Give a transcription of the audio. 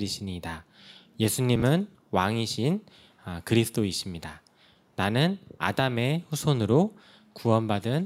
아들이시니이다. 예수님은 왕이신 아, 그리스도이십니다. 나는 아담의 후손으로 구원받은